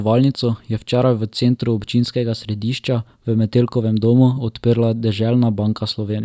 poslovalnico je včeraj v centru občinskega središča v Metelkovem domu odprla Deželna banka Slovenije.